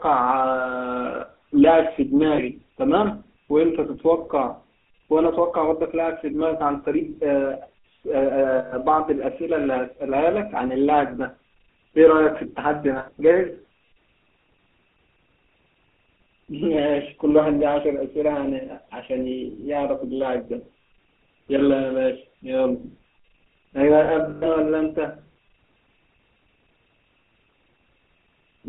آه، لاعب في دماغي تمام وانت تتوقع وانا اتوقع برضك لاعب في دماغك عن طريق آه، س- آه، آه، بعض الاسئله اللي هسالها لك عن اللاعب ده ايه رايك في التحدي ده جاهز ماشي كل واحد ليه 10 اسئله يعني عشان ي- يعرف اللاعب ده يلا يا باشا يلا أيوة، ابدا انا ولا انت